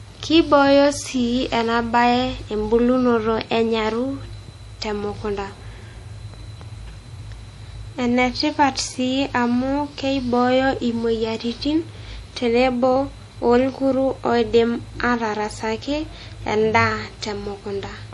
Kibooyo si enabae ebulunoto enyaru temukunta. Enetipat si amu keibooyo imoyiaritin tenebo oikuru oidim atarasaki endaa temukunta.